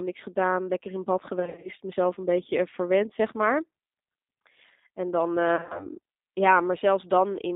niks gedaan. Lekker in bad geweest. Mezelf een beetje verwend, zeg maar. En dan ehm, ja, maar zelfs dan in,